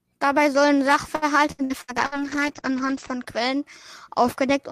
Dabei sollen Sachverhalte der Vergangenheit anhand von Quellen aufgedeckt